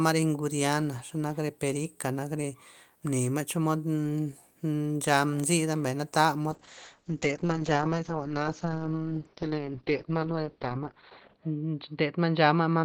re ngud ya'na xe nak re perika, nak re mne ma' chomod nn- ncha nzida mbay taga mod nted ma' nchama' jwa'naza chelen nted ma' loney lo ta ma,' nted ma' ncha ma'